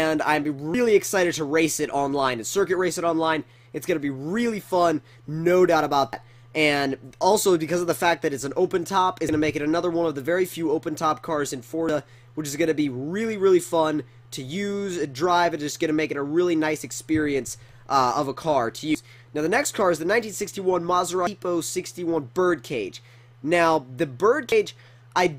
and I'm really excited to race it online and circuit race it online. It's going to be really fun, no doubt about that. And also, because of the fact that it's an open top, is going to make it another one of the very few open top cars in Forza, which is going to be really, really fun to use, drive, and just going to make it a really nice experience uh, of a car to use. Now, the next car is the 1961 Maserati Tipo 61 Birdcage. Now, the Birdcage, I